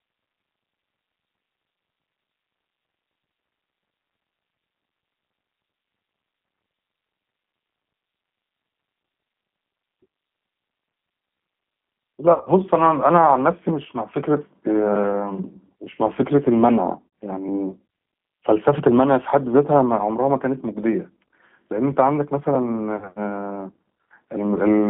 لا بص أنا أنا عن نفسي مش مع فكرة آه، مش مع فكرة المنع يعني فلسفة المنع في حد ذاتها ما- عمرها ما كانت مجدية لأن أنت عندك مثلا الم- ال-